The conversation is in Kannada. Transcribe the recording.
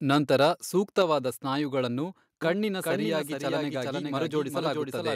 ನಂತರ ಸೂಕ್ತವಾದ ಸ್ನಾಯುಗಳನ್ನು ಕಣ್ಣಿನ ಸರಿಯಾಗಿ ಚಲನೆಗಾಗಿ ಮರುಜೋಡಿಸಲಾಗುತ್ತದೆ.